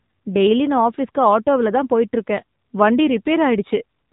Daily நான் ஆபீஸ்க்கு ஆட்டோவில் தான் போயிட்டு இருக்கேன். வண்டி ரிப்பேர் ஆயிடுச்சு.